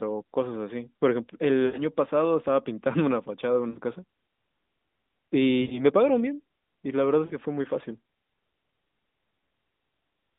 o cosas así. Por ejemplo, el año pasado estaba pintando una fachada de una casa y me pagaron bien. Y la verdad es que fue muy fácil.